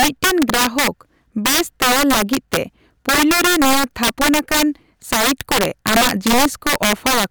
ᱢᱤᱫᱴᱮᱱ ᱜᱨᱟᱦᱚᱠ ᱵᱮᱥ ᱛᱮᱭᱟᱨ ᱞᱟᱹᱜᱤᱫ ᱛᱮ ᱯᱩᱭᱞᱩ ᱨᱮ ᱱᱤᱭᱟᱹ ᱛᱷᱟᱯᱚᱱ ᱟᱠᱟᱱ ᱥᱟᱭᱤᱴ ᱠᱚᱨᱮ ᱟᱢᱟᱜ ᱡᱤᱱᱤᱥ ᱠᱚ ᱚᱯᱷᱟᱨ